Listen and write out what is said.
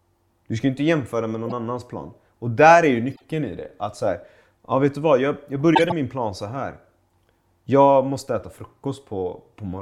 Du ska inte jämföra med någon annans plan. Och där är ju nyckeln i det. Att så här, ja vet du vad, jag, jag började min plan så här. Jag måste äta frukost på, på